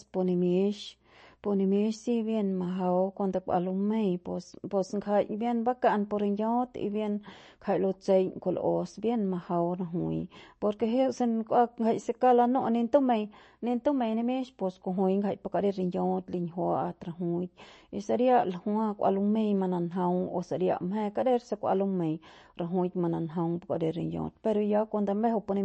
pu nimix, pu nimix si bien majau cuando kua lumei pus pus ngjai bien baka'an pu ringiaut y bien jai lutseiñ kul'us bien majau rajui por jiuk se kua jai se kauk lanu'u ni ntumei ni ntumei nimix pus kujui ngjai pu karit ringiaut linjiua'at rajuik y saria ljua kua lumei mananjaung o saria mje kader se kua lumei rajuik mananjaung pu kari ringiaut pero ya cuando mejeu pu